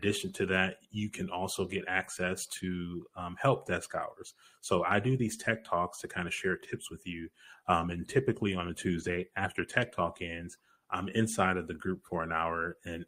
addition to that, you can also get access to um, help desk hours. So I do these tech talks to kind of share tips with you. Um, and typically on a Tuesday after tech talk ends, I'm inside of the group for an hour, and